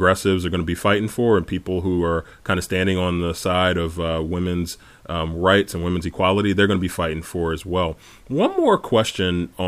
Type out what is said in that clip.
progressives are going to be fighting for, and people who are kind of standing on the side of uh, women's um, rights and women's equality, they're going to be fighting for as well. One more question